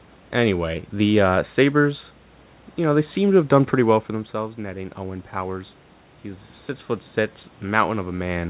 Anyway, the uh, Sabres, you know, they seem to have done pretty well for themselves, netting Owen Powers. He's six foot six, mountain of a man,